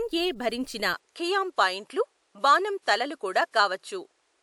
ఎ భరించిన ఖియామ్ పాయింట్లు, బాణం తలలు కూడా కావచ్చు.